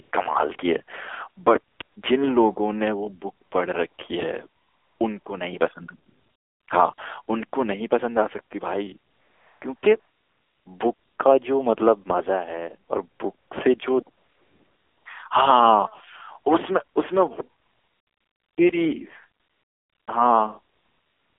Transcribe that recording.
कमाल की है बट जिन लोगों ने वो बुक पढ़ रखी है उनको नहीं पसंद हाँ उनको नहीं पसंद आ सकती भाई क्योंकि बुक का जो मतलब मजा है और बुक से जो हाँ उसमें उसमें मेरी हाँ